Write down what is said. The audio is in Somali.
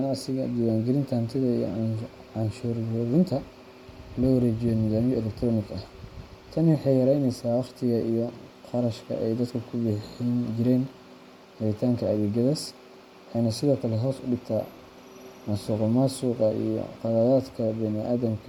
waxay yareyneysaa waqtiga iyo kharashka ay dadku ku bixin jireen helitaanka adeegyadaas, waxayna sidoo kale hoos u dhigtaa musuqmaasuqa iyo khaladaadka bani’aadamka